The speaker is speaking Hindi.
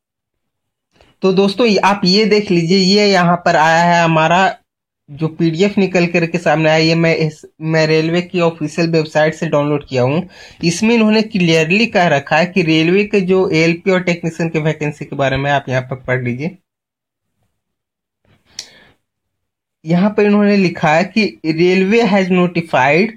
तो दोस्तों आप ये देख लीजिए ये यहाँ पर आया है हमारा जो पीडीएफ निकल के सामने आया ये मैं इस मैं रेलवे की ऑफिशियल वेबसाइट से डाउनलोड किया हूँ इसमें इन्होंने क्लियरली कह रखा है कि रेलवे के जो एलपी और टेक्नीशियन के वैकेंसी के बारे में आप यहाँ पर पढ़ लीजिए यहाँ पर इन्होंने लिखा है कि रेलवे हैज़ नोटिफाइड